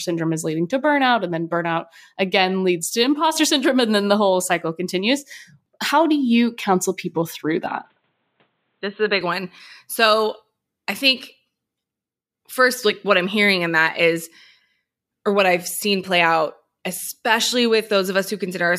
syndrome is leading to burnout, and then burnout again leads to imposter syndrome, and then the whole cycle continues how do you counsel people through that? This is a big one. So I think first, like what I'm hearing in that is, or what I've seen play out, especially with those of us who consider